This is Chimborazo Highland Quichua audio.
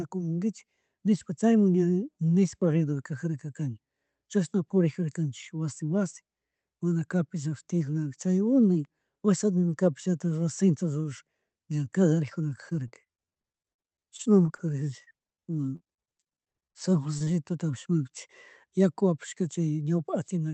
tandamunguichik nishpa chyamun ña nishkpa kador kajarkani chashna purijarkanchisk wasin, wasin, mana capillapish tiyaklapish chay uni washata capillata rurash centro rurash ña callarijunakarka. Chishnama ña callaranakujarka chishnama kajarkanchik, chishnama kajarkanchik ima San Josèllito maypuchik yaku apallka chay ñawpa acienda